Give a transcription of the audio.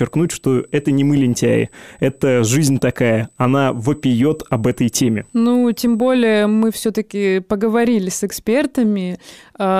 подчеркнуть, что это не мы лентяи. Это жизнь такая. Она вопиет об этой теме. Ну, тем более мы все-таки поговорили с экспертами. А,